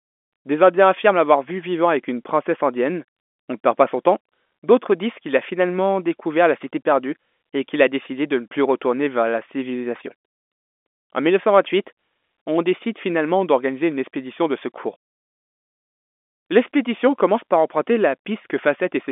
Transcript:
Des Indiens affirment l'avoir vu vivant avec une princesse indienne, on ne perd pas son temps, D'autres disent qu'il a finalement découvert la cité perdue et qu'il a décidé de ne plus retourner vers la civilisation. En 1928, on décide finalement d'organiser une expédition de secours. L'expédition commence par emprunter la piste que Facette et ses